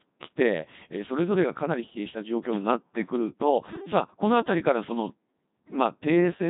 きてそれぞれがかなり疲弊した状況になってくると、さあこの辺りからそのまあ、停戦